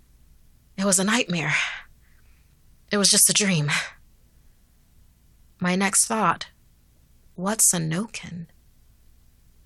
It was a nightmare. It was just a dream. My next thought What's a Nokken?